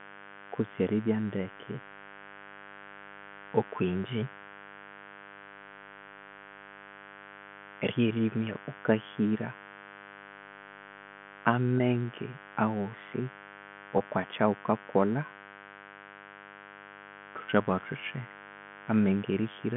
kutse eribyandeke okwingye, ryerimya ghukahira amenge ghosi okwa kyaghukakolha, thuthabugha thuthi amenge erihirawo